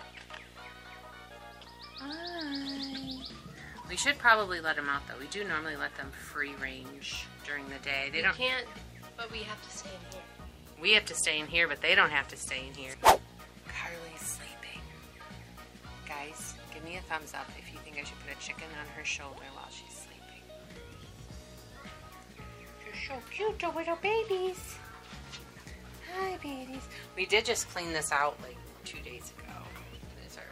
anything. Hi. We should probably let them out though. We do normally let them free range during the day. They we don't. can't, but we have to stay in here. We have to stay in here, but they don't have to stay in here. please give me a thumbs up if you think I should put a chicken on her shoulder while she's sleeping. you are so cute, the little babies. Hi, babies. We did just clean this out like two days ago. There's